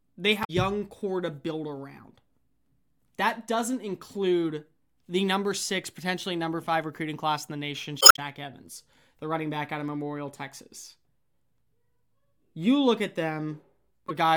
they have young core to build around. That doesn't include the number six, potentially number five recruiting class in the nation Zach Evans, the running back out of Memorial, Texas. You look at them with guys